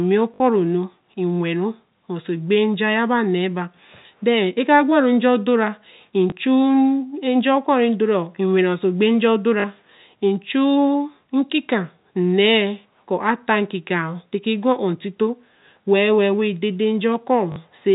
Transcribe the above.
mii cure õnu, n-wen-re, wen egbeja nẽe ba, tha e-kã gwa re nja odora, n-chu nja o-cor-re dõ rẽ wen so evbeja odore n-chu ekika nne, koo a tia nkica tte ki gwa o-or tito, wemwem wen den-den nja óvor ó se